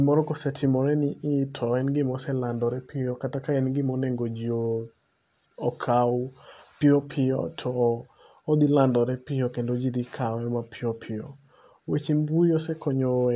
Gimoro kosetimore nii, to en gima oselandore piyo, kata ka en gima onego ji okaw piyo piyo, to odhi landore piyo kendo ji dhi kawe mapiyo piyo. Weche mbui osekonyo